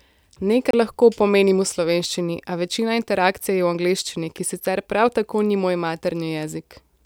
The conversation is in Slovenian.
Nekaj že lahko pomenim v slovenščini, a večina interakcije je v angleščini, ki sicer prav tako ni moj materni jezik.